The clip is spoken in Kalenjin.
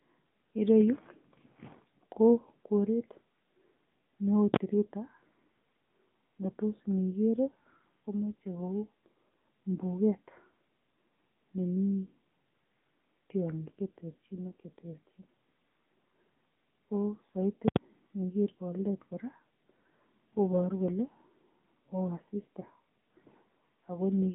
Ireyu ko koret newo tirita, netoos indikeer komoche kou boldet nemii tiongiik che terchin ak cheterchin. Ko soiti ko indiker boldet kora kobooru kole mowo asista, ako indiker